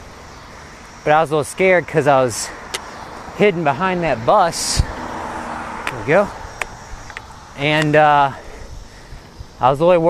But I was a little scared because I was hidden behind that bus. There we go. And uh, I was a little